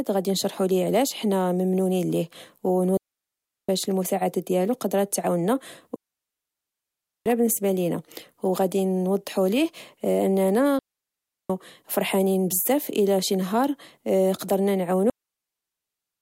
غادي نشرحو ليه علاش حنا ممنونين ليه، و نوضحو كيفاش المساعدة ديالو، قدرات تعاونا، بالنسبة لينا وغادي نوضحو ليه آ إننا فرحانين بزاف إلى شي نهار آ قدرنا نعاونوه